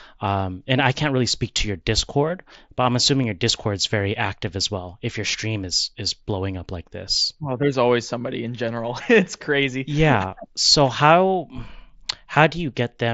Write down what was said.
um, and I can't really speak to your Discord, but I'm assuming your Discord's very active as well. If your stream is is blowing up like this, well, there's always somebody in general. it's crazy. Yeah. So how how do you get